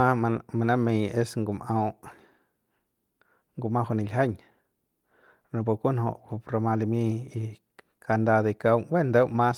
manamey es ngum'au ngumajau niljiañ napu kunju kujupu rama limi y kanda de kaung buen ndeu mas